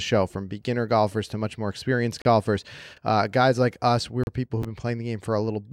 show from beginner golfers to much more experienced golfers. Uh, guys like us, we're people who've been playing the game for a little